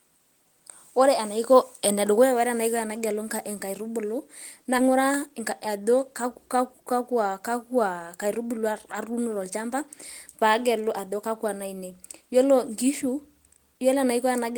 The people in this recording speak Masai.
ore enaiko, ene dukuya, ore enaiko tenagelu inkaitubulu, king'uraa ajo kakua, kakua kaitubulu atuuno. tolchampa. pee agelu ajo kakua inaainei. ore enaiko tenagelu